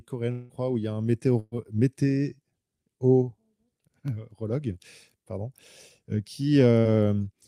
coréenne, crois, où il y a un météorologue pardon, euh, qui, euh,